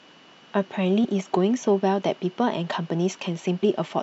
apparently it's going so well that people and companies can simply afford